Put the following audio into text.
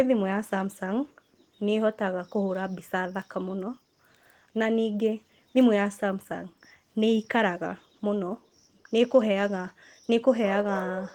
thimũ ya Samsung nĩhotaga kũhũra mbica thaka mũno. Na ningĩ thimũ ya Samsung nĩikaraga mũno, nĩkũheyaga nĩkũheyaga,